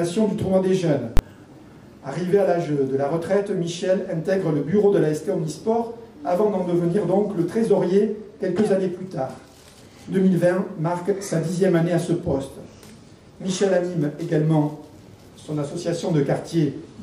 du tournoi des jeunes. Arrivé à l'âge de la retraite, Michel intègre le bureau de la ST Omnisport avant d'en devenir donc le trésorier quelques années plus tard. 2020 marque sa dixième année à ce poste. Michel anime également son association de quartier